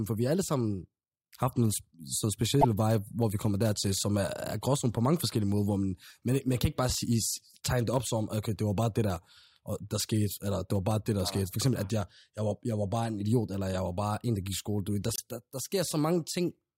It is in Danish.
for vi har alle sammen haft nogle sådan specielle veje, hvor vi kommer dertil, som er, er gråzone på mange forskellige måder, hvor man, men, man kan ikke bare sige, tegne det op som, okay, det var bare det der, og der skete, eller det var bare det, der skete. For eksempel, at jeg, jeg, var, jeg var bare en idiot, eller jeg var bare en, der gik i skole. Du, der, der, der sker så mange ting,